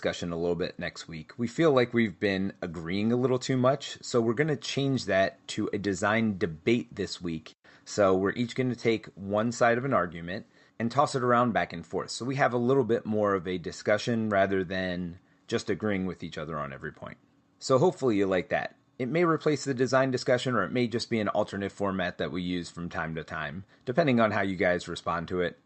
discussion a little bit next week. We feel like we've been agreeing a little too much, so we're going to change that to a design debate this week. So we're each going to take one side of an argument and toss it around back and forth. So we have a little bit more of a discussion rather than just agreeing with each other on every point. So hopefully you like that. It may replace the design discussion or it may just be an alternate format that we use from time to time, depending on how you guys respond to it